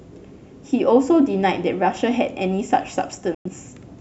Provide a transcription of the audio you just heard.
he also denied that Russia had any such substance